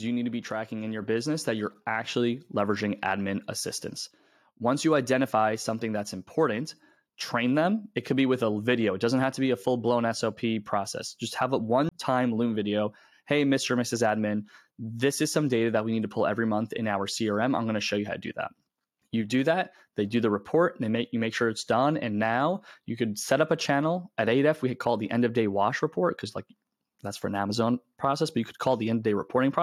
you need to be tracking in your business that you're actually leveraging admin assistance. Once you identify something that's important, train them. It could be with a video. It doesn't have to be a full blown SOP process. Just have a one time Loom video. Hey, Mr. and Mrs. Admin, this is some data that we need to pull every month in our CRM. I'm going to show you how to do that. You do that, they do the report, they make you make sure it's done. And now you could set up a channel at 8F. We call it the end of day wash report because like that's for an Amazon process, but you could call the end of day reporting